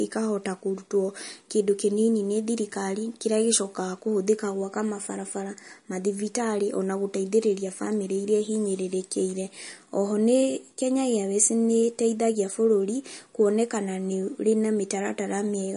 ikahota kũrutwo kĩndũ kĩnini nĩ thirikari kĩrĩa gĩcokaga kũhũthĩka gũaka mabarabara, mathibitarĩ ona gũteithĩrĩria bamĩrĩ iria ihinyĩrĩrĩkĩire. Oho nĩ Kenya Airways nĩteithagia bũrũri kuonekana nĩũrĩ na mĩtaratara mĩega